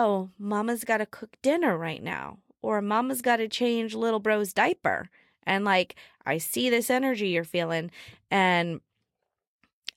mama's got to cook dinner right now, or mama's got to change little bro's diaper. And like, I see this energy you're feeling. And